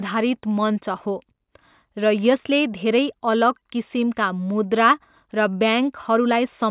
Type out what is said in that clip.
आधारित मञ्च हो, र यसले धेरै अलग किसिमका मुद्रा र ब्याङ्कहरूलाई